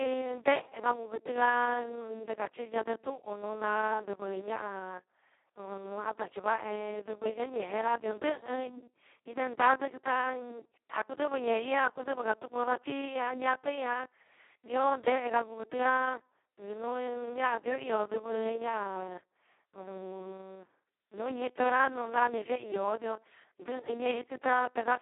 chi ndehe ña cachi tuhun un nu naan ndivɨ ñahan ajan un a vachi vahi yu ndɨhɨ indee ndaa siqui ndaa a tu sivi ñia a nducu sivi ndioo ndehe nda gu ti tian ti ñahan io vii ñahan ujun un ñiti ra nani yihi io ndo ndihi ñihɨn quita pedazu